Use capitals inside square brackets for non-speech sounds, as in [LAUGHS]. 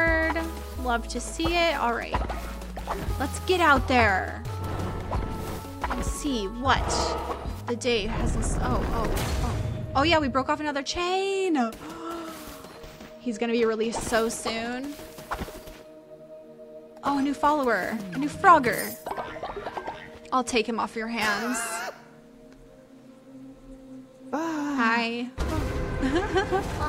Love to see it. All right. Let's get out there. And see what the day has... Oh, oh, oh. Oh, yeah, we broke off another chain. [GASPS] He's going to be released so soon. Oh, a new follower. A new frogger. I'll take him off your hands. Hi. [LAUGHS]